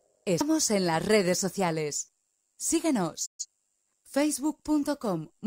Estamos en las redes sociales. Síguenos. Facebook.com